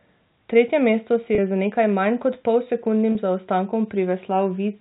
Tretje mesto si je z nekaj manj kot pol sekundnim zaostankom priveslal Vid